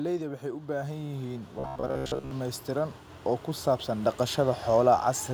waxay u baahan yihiin waxbarasho dhamaystiran oo ku saabsan dhaqashada xoolaha